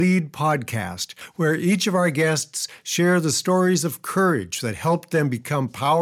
Lead podcast, where each of our guests share the stories of courage that helped them become powerful